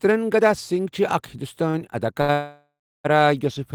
چترنگدا سِنگھ چھِ اَکھ ہِندوستٲنؠ اَداکارہ یۄس